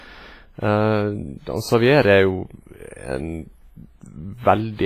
d Og han Xavier er jo en veldig...